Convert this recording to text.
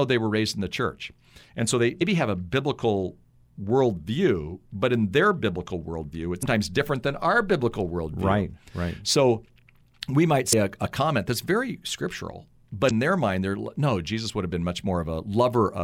they were raised in the church. And so they maybe have a biblical worldview, but in their biblical worldview, it's sometimes different than our biblical worldview. Right, right. So we might a, a comment that's very scriptural but in their mind, they're no, Jesus would have been much more of a lover of